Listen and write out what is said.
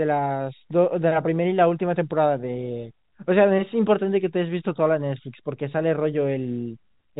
las do- de la primera y la última temporada de... O sea, es importante que te hayas visto toda la Netflix porque sale rollo el,